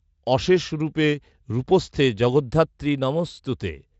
অশেষ রূপে রূপস্থে জগদ্ধাত্রি নমোঽস্তু তে॥